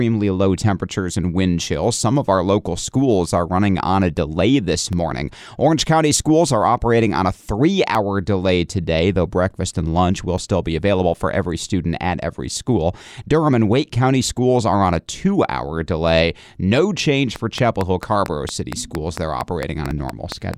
extremely low temperatures and wind chill, some of our local schools are running on a delay this morning. Orange County schools are operating on a three hour delay today, though breakfast and lunch will still be available for every student at every school. Durham and Wake County schools are on a two hour delay. No change for Chapel Hill Carrboro City schools. They're operating on a normal schedule.